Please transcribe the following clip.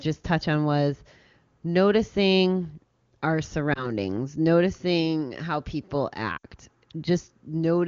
just touch on was noticing our surroundings, noticing how people act, just